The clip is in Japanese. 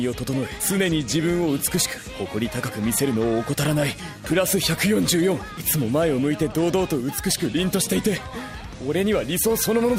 みを整え常に自分を美しく誇り高く見せるのを怠らないプラス144つも前を向いて堂々と美しく凛としていて俺には理想そのもの